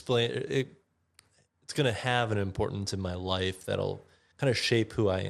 explain it. It's gonna have an importance in my life that'll kind of shape who I